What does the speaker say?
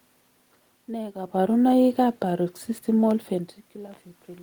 Nee kabarunoikab Paroxysmal Ventricular